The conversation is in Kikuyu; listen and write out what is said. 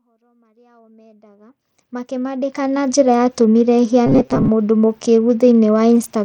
moohoro marĩa o mendaga .Makĩmaandĩka na njĩra yatũmire hiane ta mũndũ mokegu thĩinĩ wa